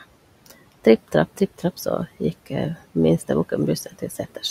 Tripp trapp, tripp trapp, så gikk minste bukken Bruse til seters.